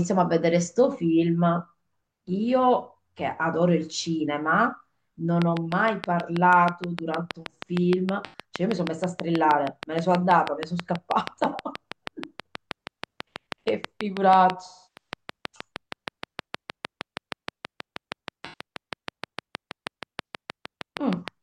iniziamo a vedere sto film. Io che adoro il cinema, non ho mai parlato durante un film, cioè io mi sono messa a strillare, me ne sono andata, me ne sono scappata. Che figuraccia. Mm,